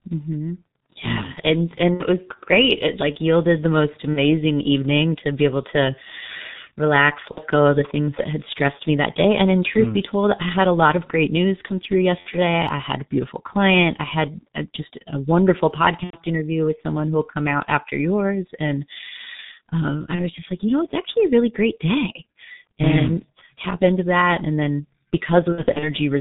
Mm-hmm yeah and and was great it like yielded the most amazing evening to be able to relax let go of the things that had stressed me that day and in truth mm. be told i had a lot of great news come through yesterday i had a beautiful client i had a, uh, just a wonderful podcast interview with someone who will come out after yours and um, i was just like you know it's actually a really great day mm. and mm. just tap into that and then because of those energy